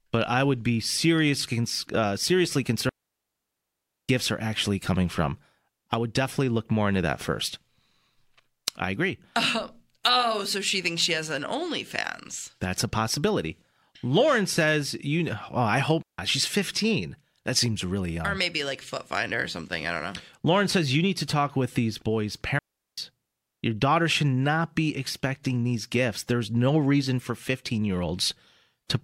but I would be serious, uh, seriously concerned gifts are actually coming from. I would definitely look more into that first. I agree. Uh, oh, so she thinks she has an OnlyFans. That's a possibility. Lauren says, "You know, oh, I hope not. She's 15. That seems really young. Or maybe like Foot Finder or something. I don't know." Lauren says, "You need to talk with these boys' parents. Your daughter should not be expecting these gifts. There's no reason for 15 year olds to